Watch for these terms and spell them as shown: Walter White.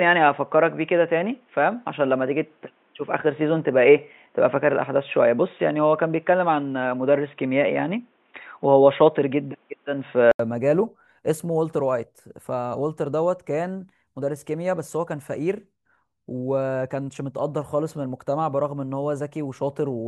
يعني افكرك بيه كده تاني فاهم عشان لما تيجي ت- تشوف اخر سيزون تبقى ايه تبقى فاكر الاحداث شويه بص يعني هو كان بيتكلم عن آه، مدرس كيميائي يعني وهو شاطر جدا جدا في مجاله اسمه والتر وايت فوالتر دوت كان مدرس كيمياء بس هو كان فقير وكانش متقدر خالص من المجتمع برغم ان هو ذكي وشاطر